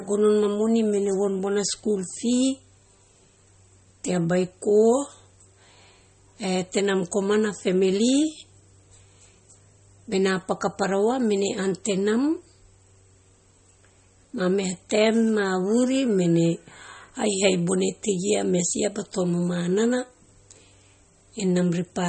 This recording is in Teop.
gon a nom a moni mene nom bana skul fee tea beiko ae tenam komana family, bena paku a parawa mene ann tenam, mameha taem, ma vuri mene he bene tere a meha si aba to noma nana enam repa